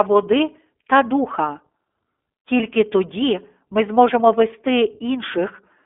води та духа. Тільки тоді ми зможемо вести інших